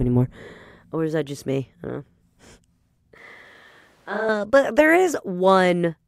anymore. Or is that just me? Uh, but there is one